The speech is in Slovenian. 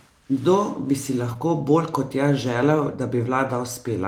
Kdo bi si lahko bolj kot jaz želel, da bi vlada uspela?